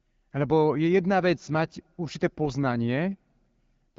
Lebo je jedna vec mať určité poznanie,